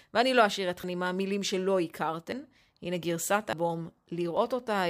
ואני לא אשאיר אתכן עם המילים שלא הכרתן. הנה גרסת האלבום, לראות אותה